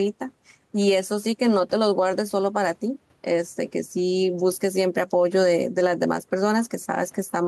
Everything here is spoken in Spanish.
ahorita, y eso sí que no te los guardes solo para ti. Este, que sí busques siempre apoyo de, de las demás personas que sabes que estamos